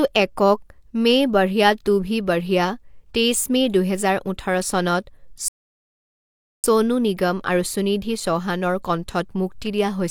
একক, মে বঢ়িয়া তু ভি বঢ়িয়া, তেইছ মে' দুহেজাৰ ওঠৰ চনত ছনু নিগম আৰু সুনিধি চৌহানৰ কণ্ঠত মুক্তি দিয়া